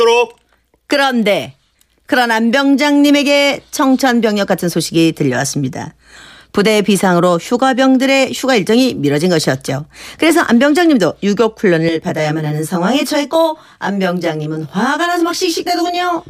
훈련받도록. 그런데 그런 안 병장님에게 청천병력 같은 소식이 들려왔습니다. 부대 비상으로 휴가병들의 휴가 일정이 미뤄진 것이었죠. 그래서 안 병장님도 유격 훈련을 받아야만 하는 상황에 처했고 안 병장님은 화가 나서 막 씩씩대더군요.